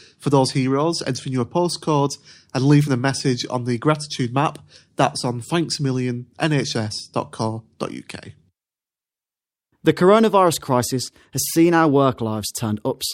for those heroes, entering your postcode and leaving a message on the gratitude map that's on thanksamillionnhs.co.uk. The coronavirus crisis has seen our work lives turned upside